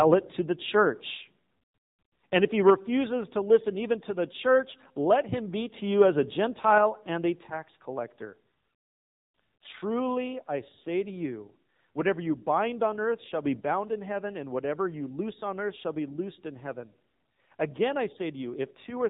Tell it to the church. And if he refuses to listen even to the church, let him be to you as a Gentile and a tax collector. Truly, I say to you, whatever you bind on earth shall be bound in heaven, and whatever you loose on earth shall be loosed in heaven. Again, I say to you, if two or